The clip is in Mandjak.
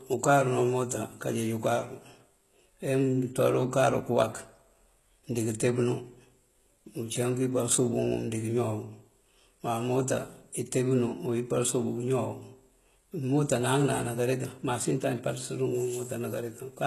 Ukáaru ná umoota kanjeej unkaru. Ajá mënţúwar dí ukáaru këwak, mëndiŋ tee bunú, uncíyank uyipal súubun mëndiŋkë ñow. Má moota intee bunú, iyipal súub këñow. Umoota nám kënam na kareta masin tañ patësun umoota na kareta unkáaru